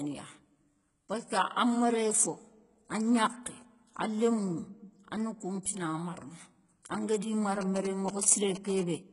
ya. Péské a méréfo a gnakhé, a lémou, a nan kounpina marana, angadi mara méré mokho siré kébé